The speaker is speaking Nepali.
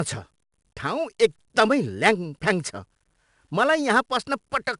छ, ठाउँ एकदमै ल्याङफ्याङ छ, मलाई यहाँ पस्न पटक्क